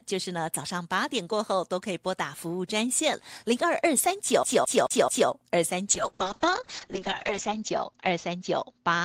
就是呢，早上八点过后都可以拨打服务专线零二二三九二三九八八零二二三九二三九八